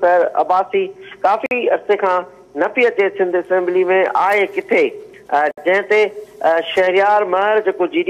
sir Abbasi काफ़ी अर्से खां न P अचे सिंध असेंबली में आए किथे जैसे ते शहरियार महर जो जी